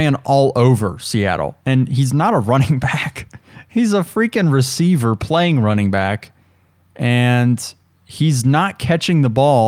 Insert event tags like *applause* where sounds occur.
ran all over Seattle, and he's not a *laughs* running back. He's a freaking receiver playing running back, and he's not catching the ball.